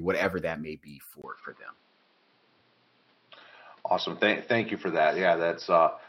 whatever that may be for for them. Awesome. Thank, thank you for that. Yeah, that's uh,